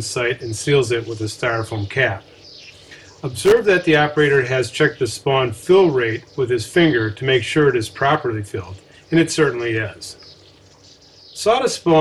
site and seals it with a styrofoam cap. Observe that the operator has checked the spawn fill rate with his finger to make sure it is properly filled, and it certainly is. Sawdust spawn